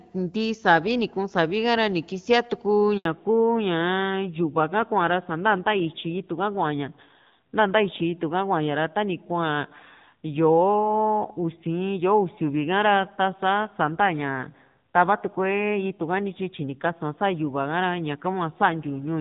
ntii savi ni kuu´n savi kara ni kisíaa tuku ña ku ña ku ña yu´va ka kuara santa tani ityi itu ka kuaña nta natityi itu ka kua´ña ra tani kuaa yó´o usi in yó´o usi uvi kara tasa san´ta ña tavatuee itu kanityi tyini kasua sa yu´va ha´ra ñaka hua santiu ñuu